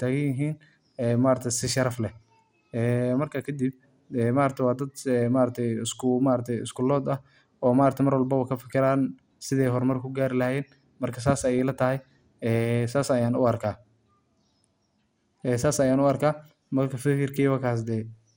halkaas oo ardaydu dareemaan kalsooni, xurmad, iyo dhiirrigelin.